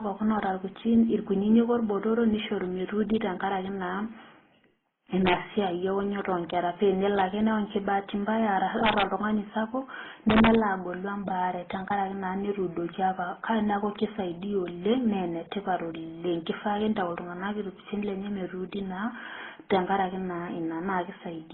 pookin oota irkuchin irkunyinyik orbotoro nishoru metuudi tenkaraki naa ina siai eonyoto o nkera pee enelo ake neonye kibahati mbaya, arashe ata oltung'ani sapuk nemelo agolu embaare tenkaraki naa netuudoki apa. Neeku kisaidia oleng' naa ene tipat oleng' kifaa ake nitau iltung'anak irkuchin lenye metuudi naa tenkaraki naa ina naa ki saidia